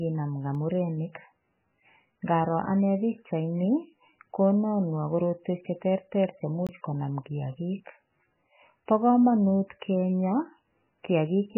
nekinam ngamurenik ngaroo anee pikchaini ni kononwo korotinwek cheterter chemuch konam kiyakik bo komonut kenyaa kiyakik